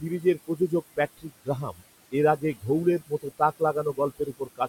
সিরিজের প্রযোজক Patrick Graham এর আগে ‘ঘউল’ এর মতো তাক লাগানো গল্পের ওপর কাজ